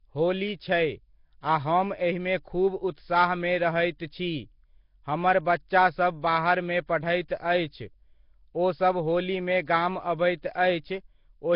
होली छै, आ हम एहिमे खूब उत्साहमे रहैत छी, हमर बच्चासभ बाहरमे पढ़ैत अछि, ओसभ होलीमे गाम अबैत अछि,